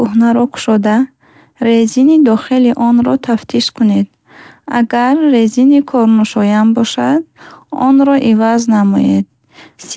кӯҳнаро кушода, резини дохили онро тафтиш кунед. Агар резини корношоям бошад, онро иваз намоед.